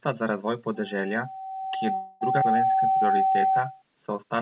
za razvoj podeželja, ki je druga slovenska prioriteta, so ostala